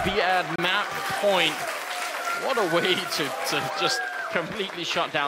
to be at map point. What a way to, to just completely shut down